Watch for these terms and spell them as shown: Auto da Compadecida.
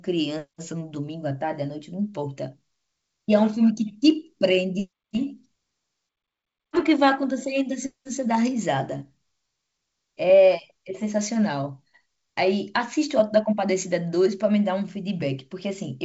criança no domingo à tarde, à noite, não importa. E é um filme que te prende. Sabe O que vai acontecer ainda se você dar risada. É, é sensacional. Aí assisto o Auto da Compadecida 2 para me dar um feedback, porque assim,